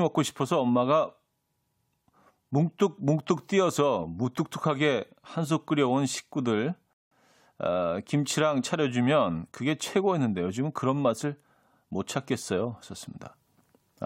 먹고 싶어서 엄마가 뭉뚝뭉뚝 뛰어서 무뚝뚝하게 한솥 끓여온 식구들 어, 김치랑 차려주면 그게 최고였는데 요즘은 그런 맛을 못 찾겠어요. 썼습니다.